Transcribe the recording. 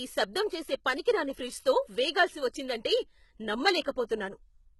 ఈ శబ్దం చేసే పనికిరాని ఫ్రిజ్తో వేగాల్సి వచ్చిందంటే నమ్మలేకపోతున్నాను!